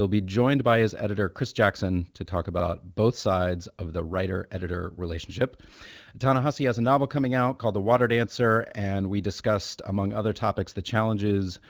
he'll be joined by his editor, Chris Jackson, to talk about both sides of the writer editor relationship. Ta-Nehisi has a novel coming out called The Water Dancer, and we discussed, among other topics, the challenges